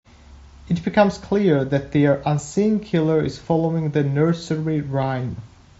It becomes clear that their unseen killer is following the nursery rhyme.